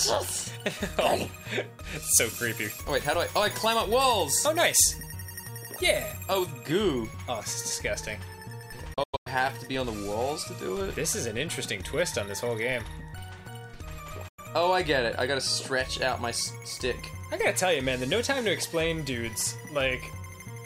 precious. oh, it's so creepy. Oh, wait, how do I? Oh, I climb up walls. Oh, nice. Yeah. Oh, goo. Oh, it's disgusting. Oh, I have to be on the walls to do it. This is an interesting twist on this whole game. Oh, I get it. I gotta stretch out my stick. I gotta tell you, man, the no time to explain dudes, like,